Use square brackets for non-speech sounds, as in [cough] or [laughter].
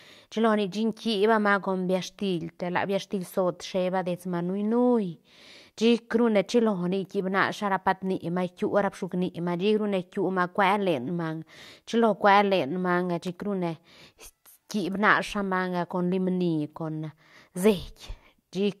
chilo nic chicne kiba manga con biastil te la biastil zoot sheba deets manga nuy- nuy chic rune chilonic kiib nasha ra patni manga rkiua ra bsucni manga chic rune rkiuga manga kuea len manga chilo kuea len manga chic rune [hesitation] kiib nasha manga con lim ni con seit chic